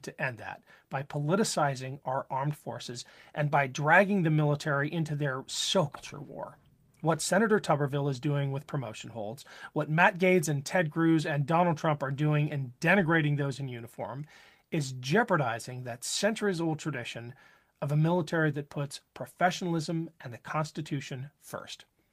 to end that by politicizing our armed forces and by dragging the military into their so culture war what Senator Tuberville is doing with promotion holds, what Matt Gaetz and Ted Cruz and Donald Trump are doing in denigrating those in uniform, is jeopardizing that centuries old tradition of a military that puts professionalism and the Constitution first.